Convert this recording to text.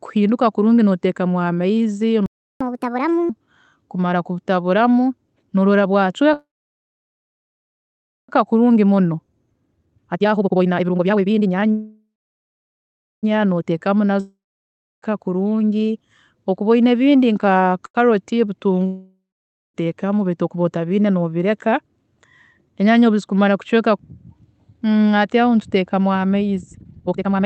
bukuhinduka kurungi, noteekamu amaizi nobutaburamu kumara kubutaburamu, nolora bwacweeka kurungi muno, hati aho obu okuba oyine ebirungo byawe ebindi enyaanya noteekamu nazo kurungi, okuba oyine ebindi nka caroti butunguru noteekamu beitu obu okuba otabiine nobireka, enyanya obuzikumara kucweeka aho hati nituteekamu amaizi, obu okuteekamu